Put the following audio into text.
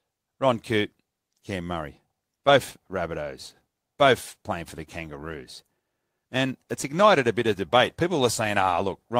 Ron Coote, Cam Murray, both Rabbitohs, both playing for the Kangaroos. And it's ignited a bit of debate. People are saying, ah, look,